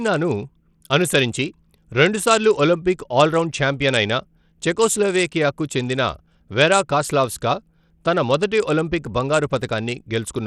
లాటినినాను అనుసరించి రెండుసార్లు Olympic all round champion అయిన చెకోస్లోవేకియాకు చెందిన వెరా కాస్లావ్స్కా, తన మొదటి ఒలింపిక్ బంగారు పతకాన్ని గెలుచుకున్నప్పుడు